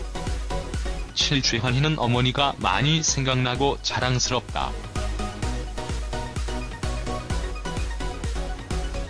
실죄환희는 어머니가 많이 생각나고 자랑스럽다.